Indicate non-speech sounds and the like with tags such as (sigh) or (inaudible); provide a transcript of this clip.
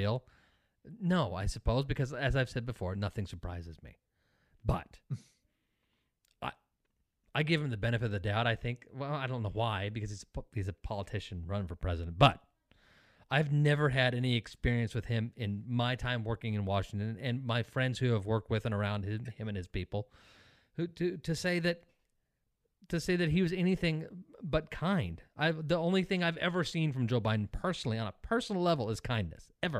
real? No, I suppose because as I've said before, nothing surprises me. But (laughs) I give him the benefit of the doubt. I think, well, I don't know why, because he's he's a politician running for president. But I've never had any experience with him in my time working in Washington, and my friends who have worked with and around him, him and his people, who to to say that to say that he was anything but kind. I the only thing I've ever seen from Joe Biden personally on a personal level is kindness. Ever.